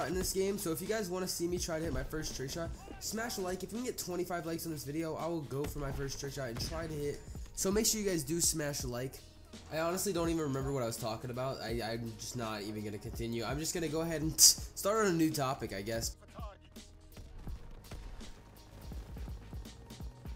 in this game, so if you guys want to see me try to hit my first trick shot, smash a like. If we can get 25 likes on this video, I will go for my first trick shot and try to hit. So make sure you guys do smash a like. I honestly don't even remember what I was talking about. I, am just not even going to continue. I'm just going to go ahead and start on a new topic, I guess.